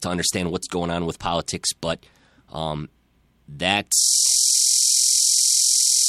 to understand what's going on with politics, but um, that